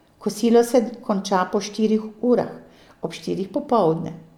Kosilo se konča po štirih urah, ob štirih popoldne.